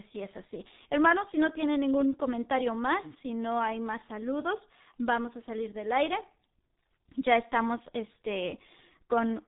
sí es así. Hermanos, si no tienen ningún comentario más, si no hay más saludos, vamos a salir del aire. Ya estamos, este, con